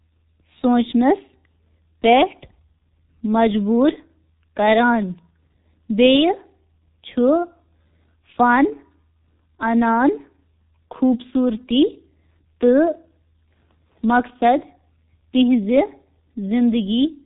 شفا یابی ہنٛد مقصد تہٕ باقی۔